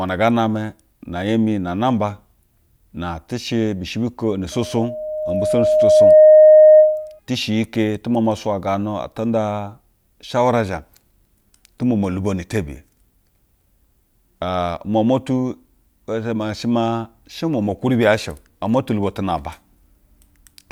na ngaa name na nya mi na namba, na te she bishi ku bo ono sosawg, ebi mbiseni shi tusatanu ata nda ushawara zhinag. Tu momo tubono tebiye ao umuwamwa tu ezhi ma she maa she umwa kwuribi yaa she ama tulubo tu namba